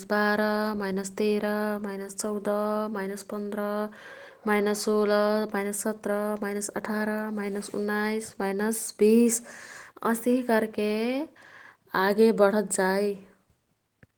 माइनस तेरा, माइनस चौदा, माइनस पन्द्रा, माइनस सोह्रा, माइनस सत्रा, माइनस अठारा, माइनस उन्नाईस, माइनस बिस अस्तिही कर्के आगे बढत् जाई।